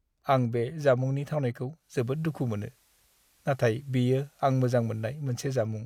आं बे जामुंनि थावनायखौ जोबोद दुखु मोनो, नाथाय बेयो आं मोजां मोननाय मोनसे जामुं।